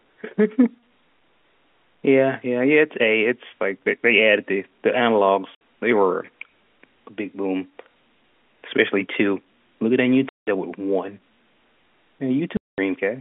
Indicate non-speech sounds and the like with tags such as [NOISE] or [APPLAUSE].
[LAUGHS] Yeah, yeah, yeah. It's a. It's like they, they added the the analogs. They were a big boom, especially two. Look at that Nintendo with one and YouTube Dreamcast.